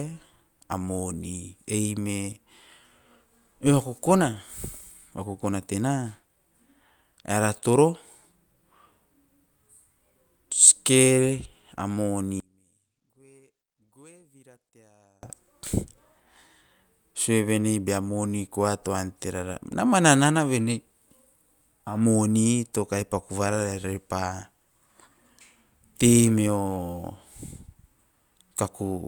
A moni, ei me o peho vakokona, o vakokona tena eara toro skere a moni me, goe - goe vira tea sue bea moni to kahi paku varara re re pa tei meo kaku